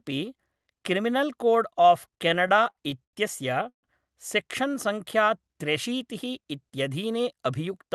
criminal code of Canada इत्यस्य सेक्शन्सङ्ख्या त्र्यशीतिः इत्यधीने अभियुक्ताः